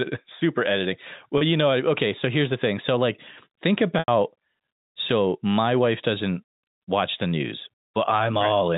edit, super editing. Well, you know, okay, so here's the thing. So, like, think about so my wife doesn't watch the news, but I'm right. all